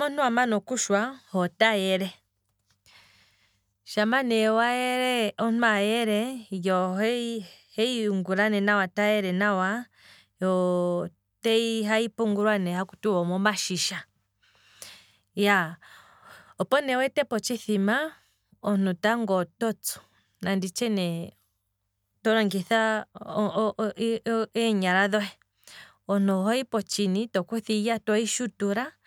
omuntu wamana okushwa ye otayele, shama ne wayele, iilya oheyi yungula ne ta yele nawa, yo teyi. ohayi pungulwa nehaku tiwa omo mashisha, iyaa, opone weetepo otshithima, omuntu tango oto tsu, nanditye ne to longitha eenyala dhohe, omuntu ohohi potshini to kutha iilya toyi shutula